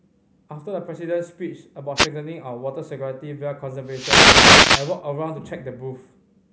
after the President's speech about strengthening our water security via conservation I walked around to check the booths